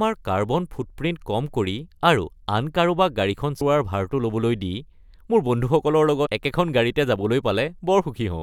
আমাৰ carbon footprint কম কৰি আৰু আন কাৰোবাক গাড়ীখন চলোৱাৰ ভাৰটো ল’বলৈ দি মোৰ বন্ধুসকলৰ লগত একেখন গাড়ীতে যাবলৈ পালে বৰ সুখী